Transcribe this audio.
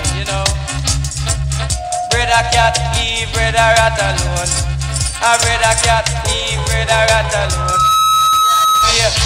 you know? Bread a cat, leave bread a rat alone i would rather cat, me read a rat alone. And boy, the way